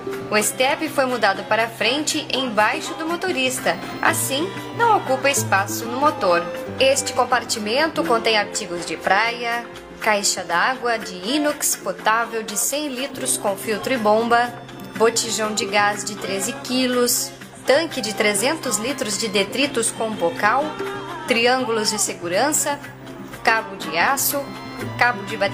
O step foi mudado para frente embaixo do motorista, assim não ocupa espaço no motor. Este compartimento contém artigos de praia, caixa d'água de inox potável de 100 litros com filtro e bomba, botijão de gás de 13 quilos, tanque de 300 litros de detritos com bocal, triângulos de segurança, cabo de aço, cabo de